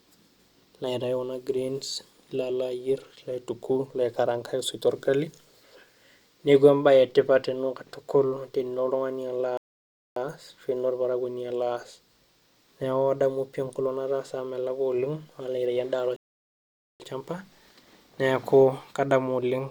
nilo aitai kuna greens nilo ayierr, aituku, nilo aikarankan aitusujie orgali. Neeku embae etipat ena katukul tenilo oltung'ani alo aas ashu enilo orparakwoni alo aas. Neeku kadamu pii enkolong nataasa amu melakwa oleng, alo aitayu endaa tolchamba. Neeku kadamu oleng,